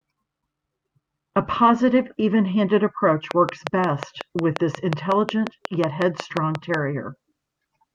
A positive, even-handed approach works best with this intelligent yet headstrong terrier.